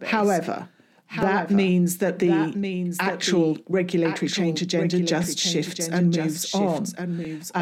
base. However, that means that the actual regulatory change agenda just shifts and moves on.